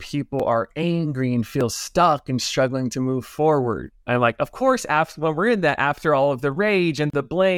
people are angry and feel stuck and struggling to move forward. I'm like, of course, after when we're in that, after all of the rage and the blame